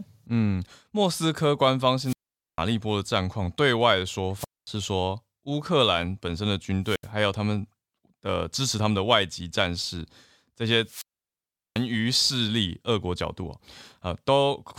嗯，莫斯科官方现利波的战况对外的说是说，乌克兰本身的军还有他们的支持他们的外籍战士，这些余势力，俄国角度啊，呃，都